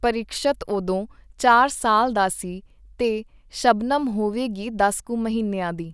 ਪਰੀਖਸ਼ਤ ਓਦੋਂ ਚਾਰ ਸਾਲ ਦਾ ਸੀ, ਤੇ ਸ਼ਬਨਮ ਹੋਵੇਗੀ ਦਸ ਕੁ ਮਹੀਨਿਆਂ ਦੀ.